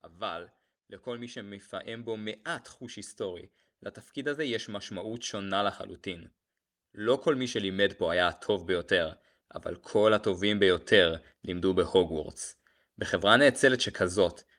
אבל לכל מי שמפעם בו מעט חוש היסטורי, לתפקיד הזה יש משמעות שונה לחלוטין. לא כל מי שלימד פה היה הטוב ביותר, אבל כל הטובים ביותר לימדו בהוגוורטס. בחברה נאצלת שכזאת,